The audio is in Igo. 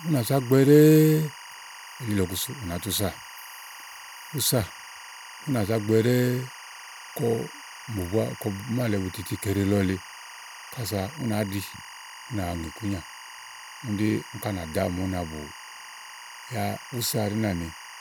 ù nà za gbɛ ɖɛ́ɛ̀ ùsà ù nà za gbɛ ɖɛ̀ɛ̀ kɔ máàlɛ butiti kɛ eɖeɖe lɔ lée kàsa ù nàá ɖi ù wa ŋè ikùnya ùni ɖí ùni kànàɖà màa u na bù. Yà ùsa ɖi nàáni